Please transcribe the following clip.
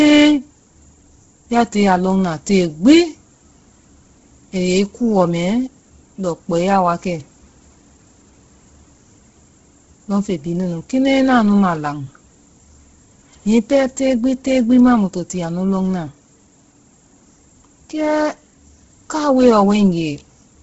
ya tiyee a lɔnna tee gbi, ayɛi kuuɔ mɛɛ lɔ kpɛɛya wa kɛ. lɔn fen bihi nunu kinɛi ŋnaa nu ma lan, hihi pɛɛ tee gbi tee gbi maa nui to ti a nu lɔnna, kɛ kaoeɔ waegee,